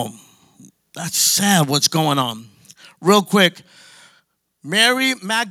That's sad what's going on. Real quick, Mary